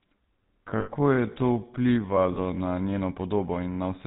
Kako je to vplivalo na njeno podobo in